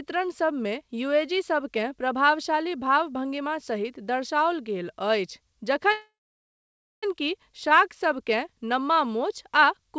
चित्रणसबमे युएजीसबकेँ प्रभावशाली भाव भंगिमा सहित दर्शाओल गेल अछि जखन कि शाकसबकेँ नम्मा मोछ आ